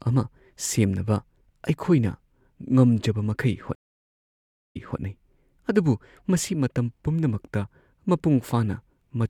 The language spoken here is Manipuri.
ꯑꯃ ꯁꯦꯝꯅꯕ ꯑꯩꯈꯣꯏꯅ ꯉꯝꯖꯕꯃꯈꯩ ꯍꯣꯠꯅꯩ, ꯑꯗꯨꯕꯨ ꯃꯁꯤ ꯃꯇꯝ ꯄꯨꯝꯅꯃꯛꯇ ꯃꯄꯨꯡ ꯐꯥꯅ